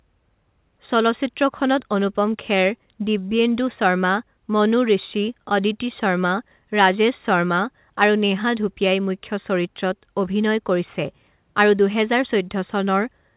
চলচ্চিত্ৰখনত অনুপম খেৰ, দিৱ্যেন্দু শৰ্মা, মনু ঋষি, অদিতি শৰ্মা, ৰাজেশ শৰ্মা আৰু নেহা ধুপিয়াই মুখ্য চৰিত্ৰত অভিনয় কৰিছে আৰু দুহেজাৰ চৈধ্য চনৰ